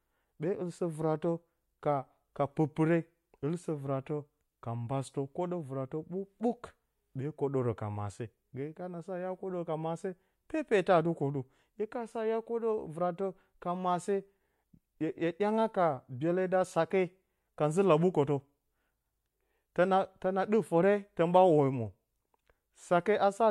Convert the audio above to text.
ɓe ɨl sǝ-vɨratǝ ka ka pɨr-pɨre. ɨl sǝ-vɨratǝ ka mbasɨtǝ. kwoɗǝ vɨratǝ ɓuk-ɓuk, ɓe kwoɗǝrǝ ka maase. Gǝ hye kana sa hya kwoɗǝrǝ ka maase. pepetǝ aa dɨ kwoɗu. Hye ka sa hya kwoɗǝ vɨratǝ ka maase, hye ɗyanga ka byele da sake, ka nzǝ-laɓukǝtǝ. Tǝna ɗɨk dǝ fǝre tǝn ɓa omwo. Sake a sa,